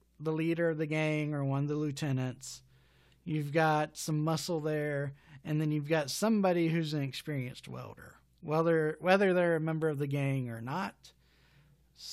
the leader of the gang or one of the lieutenants, you've got some muscle there, and then you've got somebody who's an experienced welder. Whether, whether they're a member of the gang or not,